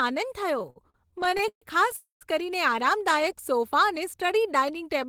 આનંદ થયો! મને ખાસ કરીને આરામદાયક સોફા અને સ્ટડી ડાઇનિંગ